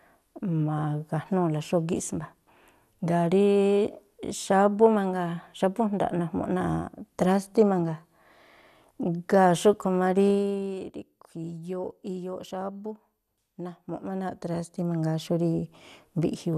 ma̱ga̱jnúu̱la xógíꞌ smba. Jngáa̱ rí xábú mangaa, xábú jnda̱ꞌ najmu̱ꞌ náa̱ꞌ trástí mangaa, jngáa̱ xúꞌkhui̱ má rí ríꞌkhui̱ iyooꞌ, iyooꞌ xábú, najmu̱ꞌ má náa̱ꞌ trástí mangaa xú rí mbiꞌjiuu